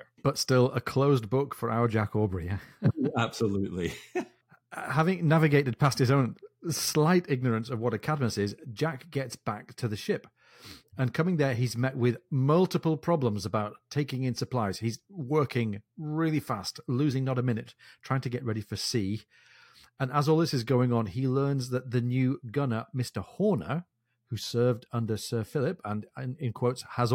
But still, a closed book for our Jack Aubrey. Yeah? Absolutely. Uh, having navigated past his own slight ignorance of what a Cadmus is, Jack gets back to the ship. And coming there, he's met with multiple problems about taking in supplies. He's working really fast, losing not a minute, trying to get ready for sea. And as all this is going on, he learns that the new gunner, Mr. Horner, who served under Sir Philip and, and, in quotes, has